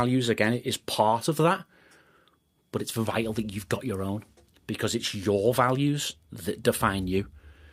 values again is part of that. But it's vital that you've got your own because it's your values that define you.